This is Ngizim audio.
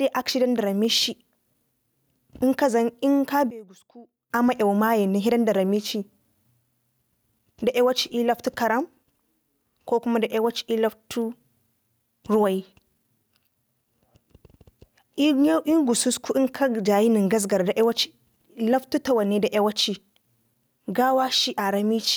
akshi danda raniikshi inkazan inkabe kusku amma yawu mayin nen se danda ramici da yaweci i'loktu karam, ko kuma da yawakci i'locku ruwai i'kusuku kaja nengasgara da yawaci loktu tawane dayawaci gawakshi